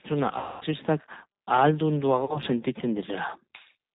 pertsona arrazistak ahaldunduago sentitzen direla.